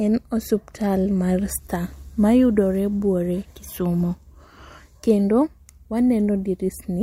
en osuptal mar Star mayudore buore Kisumu, kendo waneno drisni